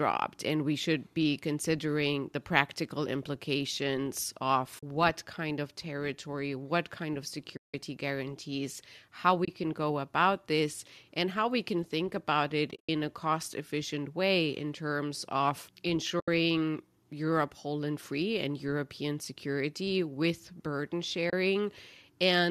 dropped and we should be considering the practical implications of what kind of territory, what kind of security guarantees, how we can go about this, and how we can think about it in a cost efficient way in terms of ensuring Europe whole and free and European security with burden sharing